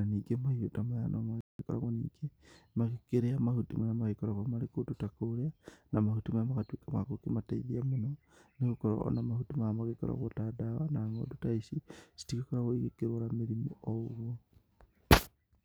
ningĩ mahiũ ta maya no magĩkoragwo ningĩ magĩkĩrĩa mahuti marĩa magĩkoragwo mari kũndũ ta kũrĩa , na mahuti maya magatuĩka ma gũkĩmateithia mũno, nĩgũkorwo ona mahuti maya magĩkoragwo ta ndawa na ngondu ta ici citigĩkoragwo igĩkĩrwara mĩrimũ o ũguo.